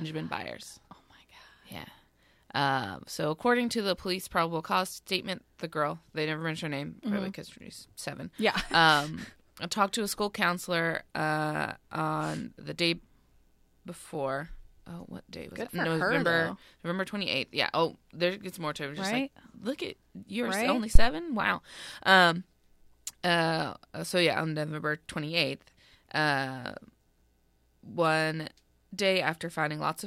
Benjamin Byers. Oh my god. Yeah. Um, so according to the police probable cause statement, the girl they never mentioned her name mm-hmm. really because she's seven. Yeah. um, I talked to a school counselor uh, on the day before oh, what day was Good it? For November, her, November 28th. Yeah. Oh, there gets more to it. Just right? like, look at, you're right? only seven? Wow. Um, uh, so yeah, on November 28th, uh, one day after finding lots